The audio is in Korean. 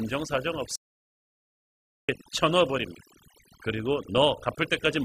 인정사정 없습니다. 오게 쳐넣어버립니다. 그리고 너 갚을 때까지